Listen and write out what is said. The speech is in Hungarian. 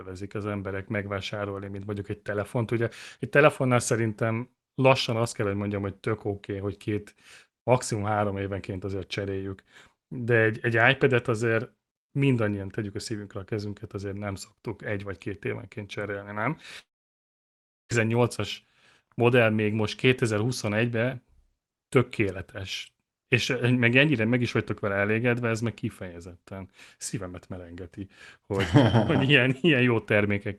tervezik az emberek megvásárolni, mint mondjuk egy telefont. Ugye egy telefonnál szerintem lassan azt kell, hogy mondjam, hogy tök oké, okay, hogy két, maximum három évenként azért cseréljük. De egy, egy iPad-et azért mindannyian tegyük a szívünkre a kezünket, azért nem szoktuk egy vagy két évenként cserélni, nem? 2018-as modell még most 2021-ben tökéletes. És eh, meg ennyire meg is vagytok vele elégedve, ez meg kifejezetten szívemet melengeti, hogy, hogy ilyen, ilyen jó termékekkel